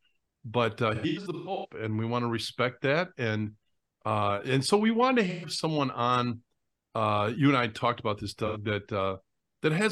but uh, he is the Pope, and we want to respect that, and uh, and so we wanted to someone on. Uh, you and I talked about this, Doug, that that has